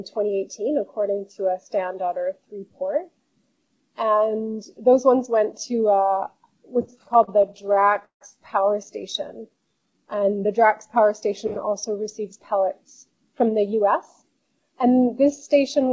2018, according to a Stand Earth report. And those ones went to uh, what's called the Drax Power Station. And the Drax Power Station also receives pellets from the US. And this station